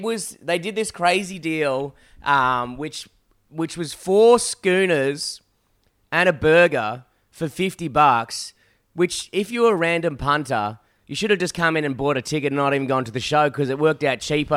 was, they did this crazy deal um, which which was four schooners and a burger for fifty bucks. Which, if you were a random punter, you should have just come in and bought a ticket and not even gone to the show because it worked out cheaper